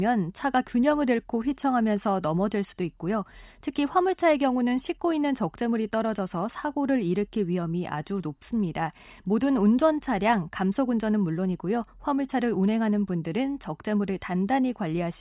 보면 차가 균형을 잃고 휘청하면서 넘어질 수도 있고요. 특히 화물차의 경우는 싣고 있는 적재물이 떨어져서 사고를 일으킬 위험이 아주 높습니다. 모든 운전차량, 감속운전은 물론이고요. 화물차를 운행하는 분들은 적재물을 단단히 관리하시고